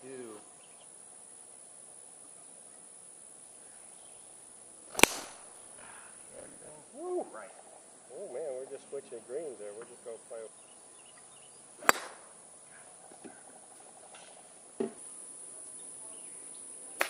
two. Everything woo, right. Oh man, we're just switching greens there. We're just going to play.